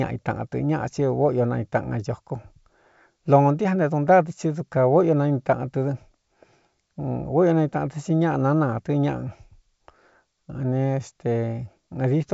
i taꞌan tɨ ñaꞌa tsí vóꞌo io nani taꞌán ioko lonti jan nte dun ntáadɨ tsí duka óꞌo io náni taꞌan tɨ dɨ vóꞌu o nani taꞌan tɨ tsi ñáꞌa nánaatɨ́ ñaꞌa ne ésteditó